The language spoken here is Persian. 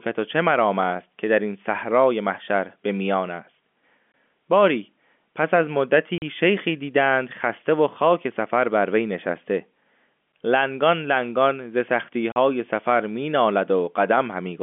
و چه مرام است که در این صحرای محشر به میان است باری پس از مدتی شیخی دیدند خسته و خاک سفر بر وی نشسته لنگان لنگان ز سختی های سفر می نالد و قدم همی